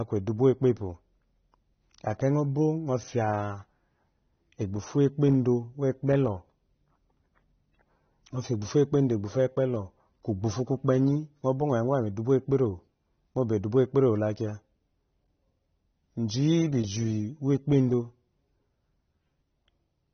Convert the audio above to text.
aku edubu ukpenpo ekeyi ngɔ bo ngɔ pya egbufu ukpendo, ukpenlɔ, ku gbuhu kupenyi ngɔ ngɔ yaguma mu a dubu ukpenrewo mo ba edubu ukpenrewo la kiya ji bi iji ukpendo